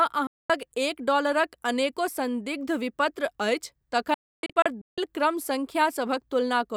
अहाँ लग एक डॉलरक अनेको संदिग्ध विपत्र अछि तखन ओहि पर देल क्रम सङ्ख्या सभक तुलना